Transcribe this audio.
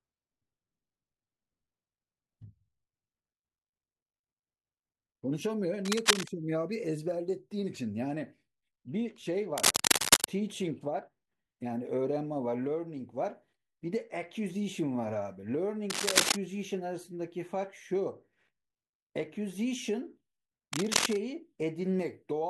Konuşamıyor. Niye konuşamıyor abi? Ezberlettiğin için. Yani bir şey var. Teaching var. Yani öğrenme var. Learning var. Bir de acquisition var abi. Learning ile acquisition arasındaki fark şu. Acquisition bir şeyi edinmek, doğal